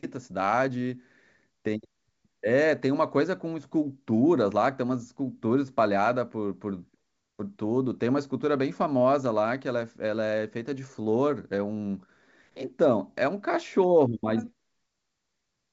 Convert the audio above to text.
a cidade, tem é, tem uma coisa com esculturas lá, que tem umas esculturas espalhadas por, por Por tudo. Tem uma escultura bem famosa lá, que ela é, ela é feita de flor. É um. Então, é um cachorro, mas.